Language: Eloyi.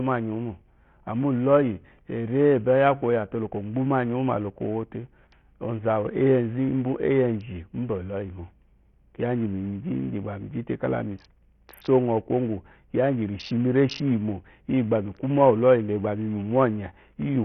eyima nyi wumo ama uloyi aba yako yate lo kugbe umanyi wu ma lo ko wote oza wu eyi ezhi uba uloyi mó kiyá gibà miyi gi ka mígìta msonya ko gù kiya igi ba kishi mi reshi yimú iyi gba mi ku umè woyi le gbá